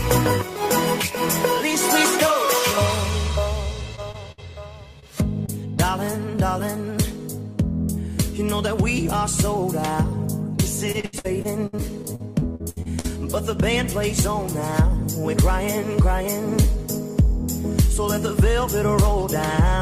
darling, darling. You know that we are sold out. This is fading. But the band plays on now. We're crying, crying. So let the velvet roll down.